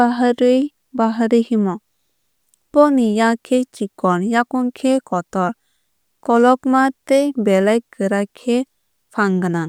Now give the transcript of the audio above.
baharwui baharui himo. Bongni yak khe chikon yakung khe kotor kologma tei belai kwrak khe fan gwnang.